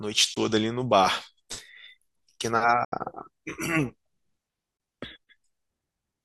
noite toda ali no bar, que na